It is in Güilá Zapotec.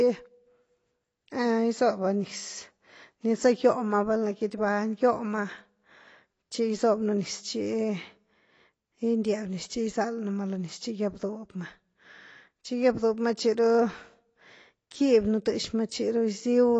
gy zoo’ba niz nikza yoo’ma valna guidy vaany yoo’ma chi gy zoobnu niz chi, gyndiaby niz chi gyzalnuma lo niz chi gyab duubima chi-gyab duubima chi ruu’ quibinu thshma chi ruu’ gysi>unulama